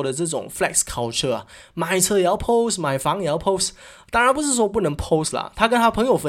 的这种 flex culture，啊，买车也要 post，买房也要 post，当然不是说不能 post 啦，他跟他朋友分